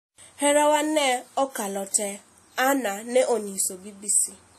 Hera wa ne okalo te," Ann ne onyiso BBC